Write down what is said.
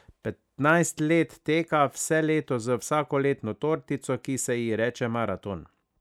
Petnajst let teka vse leto z vsakoletno tortico, ki se ji reče Maraton.